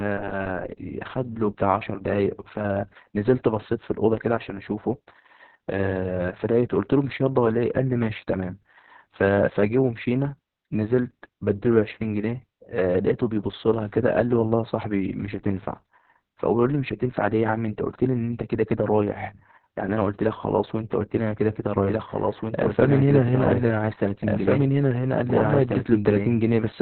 فخد له بتاع عشر دقايق فنزلت بصيت في الأوضة كده عشان أشوفه آه، فلقيته قلت له مش يلا ولا إيه قال لي ماشي تمام ف- فجه ومشينا نزلت بديله عشرين جنيه آه، لقيته بيبص لها كده قال لي والله يا صاحبي مش هتنفع فأقول له مش هتنفع ليه يا عم أنت قلت لي إن أنت كده كده رايح يعني أنا قلت لك خلاص وأنت قلت لي أنا كده كده رايح آه، فمن هنا لهنا قال لي أنا عايز 30 جنيه والله اديت له 30 جنيه بس